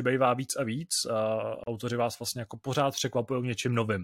přibývá víc a víc a autoři vás vlastně jako pořád překvapují něčím novým.